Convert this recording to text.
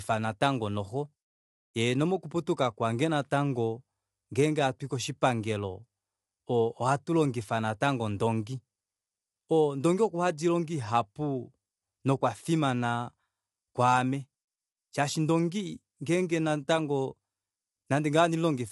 natango noxo eenomo kuputuka kwange natango ngeenge hatui koshipangelo ohatu longifa natango ndongi oo ndongi okuyandi oilonga ihapu nokwafimana kwaame shashi ndoongi nande ngeenge natango nande nee ohandi mulongifa